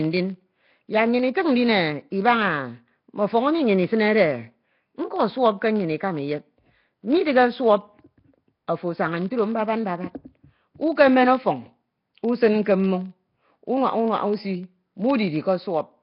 ndin yak nnyin itan ndin eh ibaña mme ọfọñ emi nnyin isinede e nko suọp ke nnyin ikama eyed. Midighe suọp ofo asaña, ntro mbabad mbabad. Ukemen ofọñ usin ke mmọñ unak unuak usi mudirike suọp